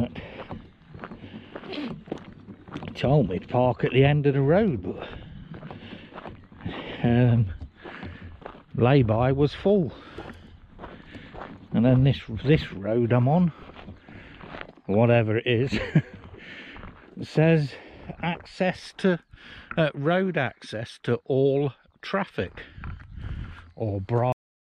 told me to park at the end of the road, but um, lay-by was full and then this this road I'm on whatever it is says access to uh, road access to all traffic or bridle